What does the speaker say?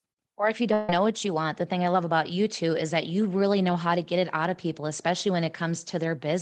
Or if you don't know what you want, the thing I love about you two is that you really know how to get it out of people, especially when it comes to their